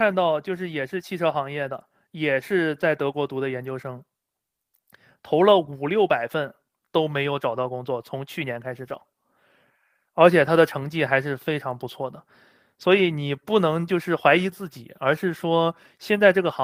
看到，就是也是汽车行业的，也是在德国读的研究生，投了五六百份都没有找到工作，从去年开始找，而且他的成绩还是非常不错的。所以你不能就是怀疑自己，而是说现在这个行